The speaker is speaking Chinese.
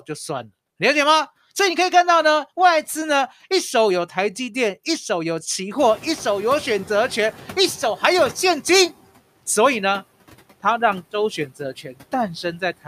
就算了，了解吗？所以你可以看到呢，外资呢一手有台积电，一手有期货，一手有选择权，一手还有现金。所以呢，它让周选择权诞生在台